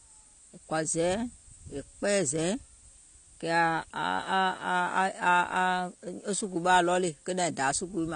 kɔ̀ȧ zɛɛi, è kpɛɛyɛ̀ zɛ̀ɛɛ̀, kɛ̀ wo sùkùɓaȧ ready, kenȧŋ è dȧȧ sùkuù